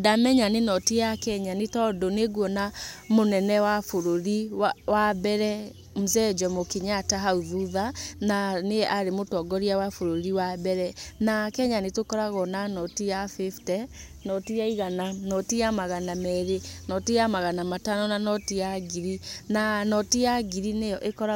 ndamenya nĩ noti ya Kenya nĩ tondũ nĩ nguona mũnene w bũrũri wa mbere Mzee Jommo Kenyatta hau thutha nĩ tondũ arĩ mũtongoria wa bũrũri wa mbere. Na Kenya nĩ tũkoragwo na noti ya fifty, noti ya igana, noti ya magana meerĩ, noti ya magana matano na noti ya ngiri. Na noti ya ngiri nĩyo ĩkoragwo